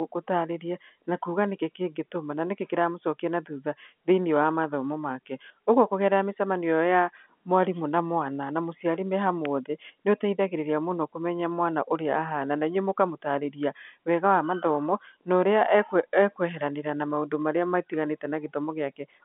gũgũtarĩria na kuuga nĩkĩ kĩngĩtũma, na nĩkĩ kĩramũcokia na thutha thĩiniĩ wa mathomo make. Ũguo kũgerera mĩcemanio ĩyo ya mwarimũ na mwana na mũciari me hamwe othe, nĩ ũteithagĩrĩra mũno kũmenya mwana ũrĩa ahana, na inyuĩ mũkamũtarĩria wega wa mathomo, na ũrĩa ekweheranĩra na mũndũ matiganĩte na gĩthomo gĩake,